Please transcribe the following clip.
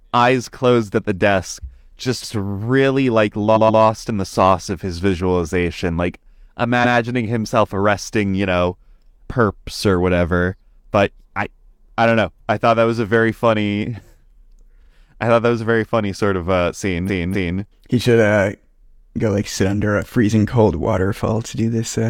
eyes closed at the desk, just really like lost in the sauce of his visualization, like imagining himself arresting, you know, perps or whatever. But I don't know. I thought that was a very funny. I thought that was a very funny sort of uh, scene. He should uh, go like sit under a freezing cold waterfall to do this uh,